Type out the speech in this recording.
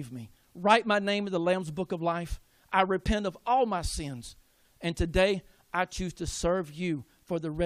me. Write my name in the Lamb's book of life. I repent of all my sins. And today I choose to serve you for the